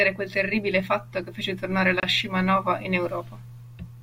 quel terribile fatto che fece tornare la Scimanova in Europa.